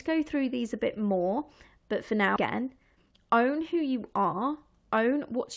go through these a bit more, but for now, again. Own who you are, own what